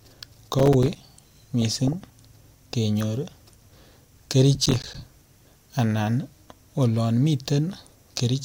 koui missing kenyor kerichek anan olomiten kerichek